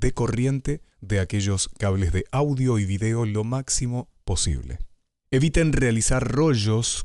corriente de aquellos cables de audio y video lo máximo posible. Eviten realizar rollos